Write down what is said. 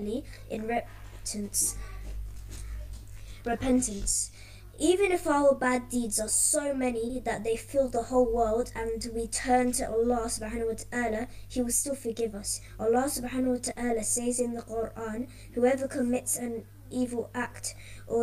in repentance. Repentance. Even if our bad deeds are so many that they fill the whole world and we turn to Allah subhanahu wa ta'ala, He will still forgive us. Allah subhanahu wa ta'ala says in the Quran, Whoever commits an evil act or